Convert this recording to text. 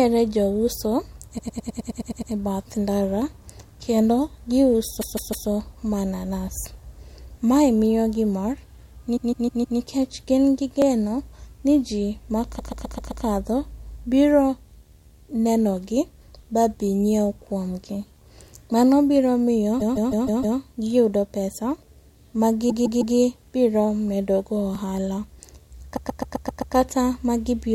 jouso ebath ndara kendo gi uso mananas. Mae miyogi mor nikech gin gi geno ni jii makadho biro nenogi mabi nyiew kuomgi. Mano biro miyo gi yudo pesa magibiro medogo ohala kata magi